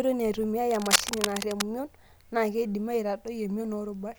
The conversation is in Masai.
naitumiyai emashini naar emion naa keidim aitadoi emion oorubat.